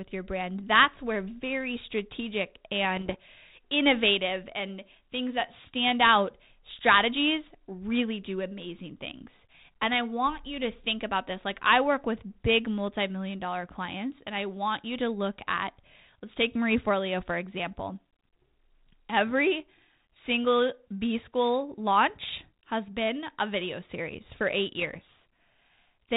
with your brand that's where very strategic and innovative and things that stand out strategies really do amazing things and i want you to think about this like i work with big multi-million dollar clients and i want you to look at let's take marie forleo for example every single B School launch has been a video series for eight years.